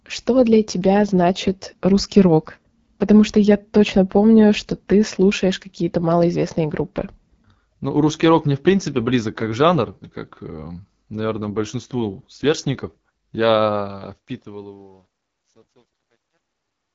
что для тебя значит русский рок? Потому что я точно помню, что ты слушаешь какие-то малоизвестные группы. Ну, русский рок мне, в принципе, близок как жанр, как, э, наверное, большинству сверстников. Я впитывал его с отцовской кассеты.